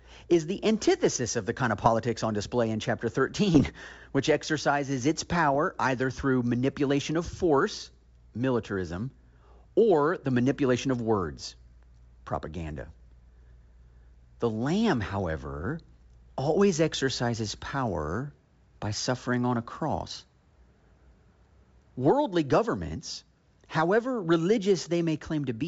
is the antithesis of the kind of politics on display in chapter 13, which exercises its power either through manipulation of force, militarism, or the manipulation of words, propaganda. The Lamb, however, always exercises power by suffering on a cross. Worldly governments, however religious they may claim to